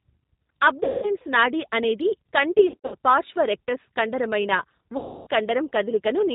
abducens నాడి అనేది కంటి యొక్క పార్శ్వ రెక్టస్ కండరమైన కండరం కదలికను